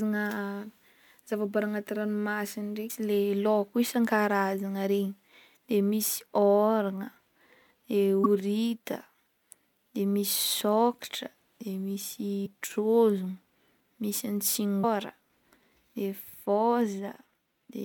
Karazagna zavaboary agnaty ranomasina ndraiky misy le laoko isan-karazagna regny de misy ôragna, e horita, de misy sokatra, de misy trozogno misy antsingora, de fôza, de